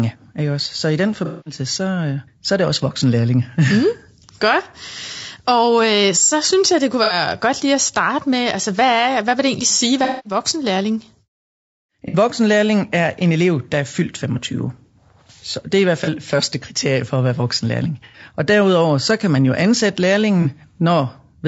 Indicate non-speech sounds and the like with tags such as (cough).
Ikke også? Så i den forbindelse, så, øh, så er det også voksenlærlinge. Mm, (laughs) godt. Og øh, så synes jeg, det kunne være godt lige at starte med, altså hvad, er, hvad vil det egentlig sige, hvad voksenlærling? voksenlærling er en elev, der er fyldt 25. Så det er i hvert fald første kriterie for at være voksenlærling. Og derudover, så kan man jo ansætte lærlingen, når